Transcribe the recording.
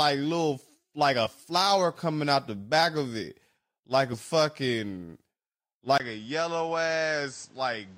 like little like a flower coming out the back of it. Like a fucking like a yellow ass like